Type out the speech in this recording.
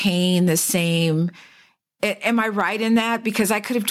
pain, the same. Am I right in that? Because I could have